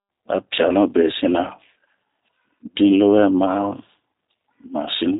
A piano be sina ,din lowɛ ma masini.